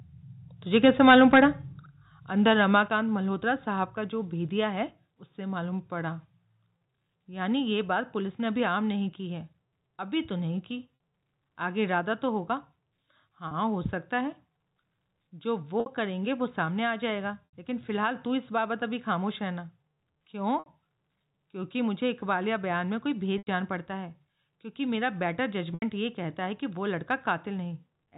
तुझे कैसे मालूम पड़ा अंदर रमाकांत मल्होत्रा साहब का जो भेदिया है उससे मालूम पड़ा यानी ये बात पुलिस ने अभी आम नहीं की है अभी तो नहीं की आगे इरादा तो होगा हाँ हो सकता है जो वो करेंगे वो सामने आ जाएगा लेकिन फ़िलहाल तू इस बाबत अभी खामोश है ना क्यों क्योंकि मुझे इकबालिया बयान में कोई भेद जान पड़ता है क्योंकि मेरा बेटर जजमेंट ये कहता है कि वो लड़का कातिल नहीं